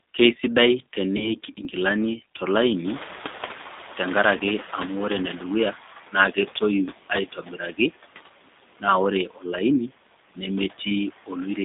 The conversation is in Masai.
Kesidai teniik nkilani tolaini amu ore enedukuya na ketoi aitobiraki na ore olaini nemetii oloiterio